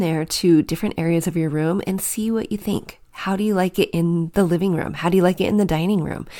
there to different areas of your room and see what you think. How do you like it in the living room? How do you like it in the dining room?